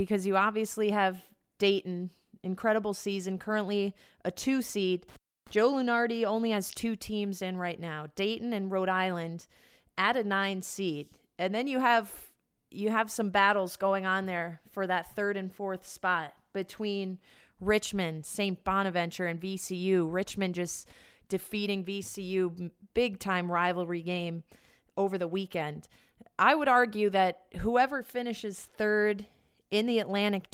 because you obviously have Dayton, incredible season, currently a two seed. Joe Lunardi only has two teams in right now, Dayton and Rhode Island at a nine seed. And then you have you have some battles going on there for that third and fourth spot between Richmond, St. Bonaventure, and VCU. Richmond just defeating VCU, big time rivalry game over the weekend. I would argue that whoever finishes third in the Atlantic